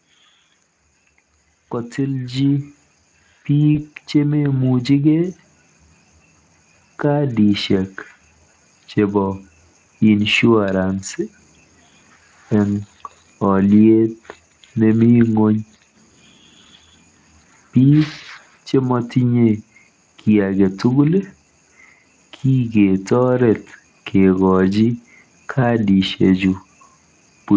kotilji biik chememuchigei kadishek chebo insurance eng oliet nemi ng'ony. Biik che matinye kiy age tugul kiketoret kekochi kadishechu